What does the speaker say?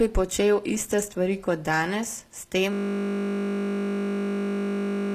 bi počel iste stvari kot danes, s tem,